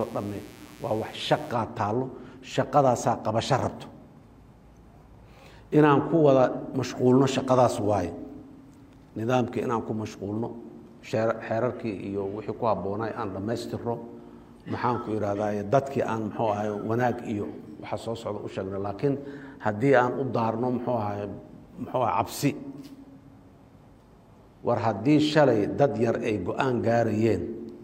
dhamme waa wax shaqaa taallo shaqadaasaa qabasho rabto inaan ku wada mashquulno shaqadaas waaye nidaamkii inaan ku mashquulno xeerarkii iyo wixii ku habboonay aan dhammaystirno maxaan ku idhahdaye dadkii aan muxuu ahay wanaag iyo waxa soo socda u sheegna laakiin haddii aan u daarno muxuu ahay muxuu ah cabsi war haddii shalay dad yar ay go-aan gaarayeen